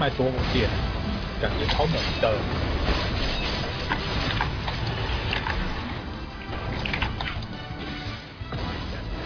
买多少件？感觉超猛的。